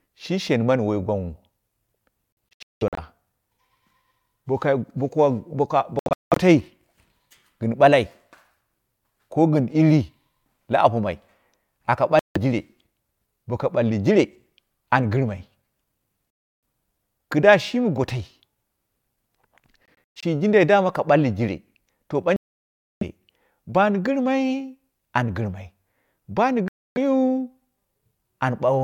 shi shen mani woi gwangwu shi dona, boka, boka boka gotoi gɨn balai ka gɨn illii la apimai aku bulli jire, boka ɓaki jire an gɨrmai kida shimi gotoi she jindai dama ka balli jire to ɓanje jire, bo an gɨrmai an gɨrmai, bo an gɨrmaiu an bagho